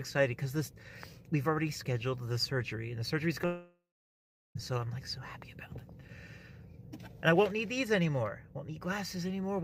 excited because this, we've already scheduled the surgery, and the surgery's going so I'm like so happy about it. And I won't need these anymore. Won't need glasses anymore.